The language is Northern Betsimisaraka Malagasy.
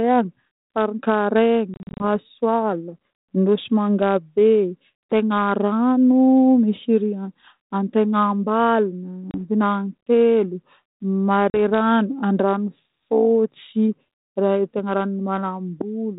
zehe agny: Farikaregny, Masoala, Nosy Mangabe, Tegnarano misy riha-Antegnambaligna, Ambinagny telo, Marerano, Andranofôtsy, tsy raha tegnaranon'ny Manambolo,